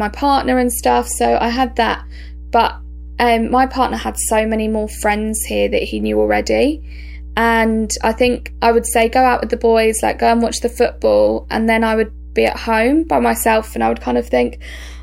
my partner and stuff. So I had that. But um, my partner had so many more friends here that he knew already. And I think I would say go out with the boys, like go and watch the football. And then I would be at home by myself and I would kind of think,